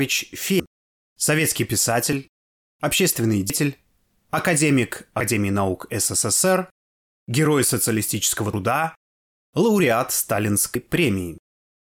Федин, советский писатель, общественный деятель, академик Академии наук СССР, герой социалистического труда, лауреат Сталинской премии.